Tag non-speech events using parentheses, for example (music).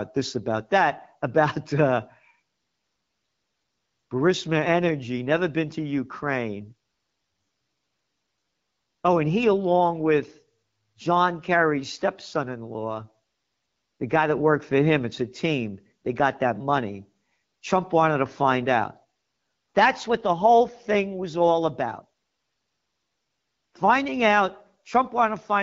this, about that, (laughs) about uh, Barisma Energy, never been to Ukraine. Oh, and he, along with John Kerry's stepson in law, the guy that worked for him, it's a team, they got that money. Trump wanted to find out. That's what the whole thing was all about. Finding out, Trump wanted to find